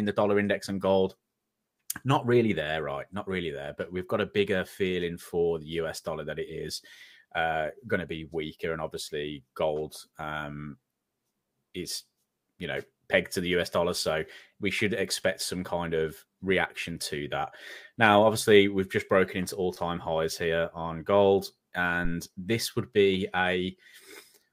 the dollar index and gold not really there, right? Not really there, but we've got a bigger feeling for the US dollar that it is uh, going to be weaker, and obviously gold um, is, you know, pegged to the US dollar. So we should expect some kind of reaction to that. Now, obviously, we've just broken into all time highs here on gold, and this would be a